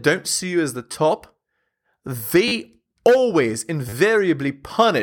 don't see you as the top, they always invariably punish